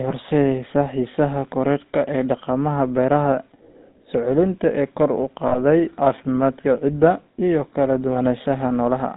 horseedaysaa xiisaha korodhka ee dhaqamada beeraha soo celinta ee kor u qaadaya caafimaadka ciidda iyo kala duwanaanshaha noolaha.